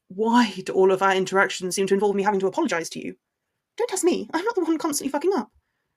Why do all of our interactions seem to involve me having to apologise to you? Don't ask me. I'm not the one constantly fucking up.